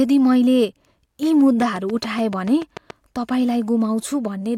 यदि मैले यी मुद्दाहरू उठाएँ भने तपाईँलाई गुमाउँछु भन्ने